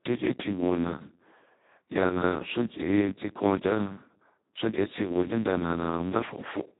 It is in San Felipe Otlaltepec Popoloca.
thi nch'i thiguna ya na xranch'i tsikon ch'a xranch'i sigu ncha ndana xronxron